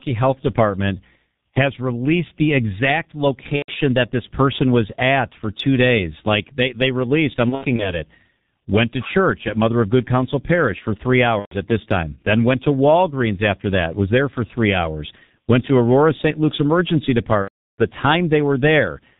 Health Department has released the exact location that this person was at for two days. Like they, they released, I'm looking at it. Went to church at Mother of Good Counsel Parish for three hours at this time. Then went to Walgreens after that, was there for three hours. Went to Aurora St. Luke's Emergency Department, time they were there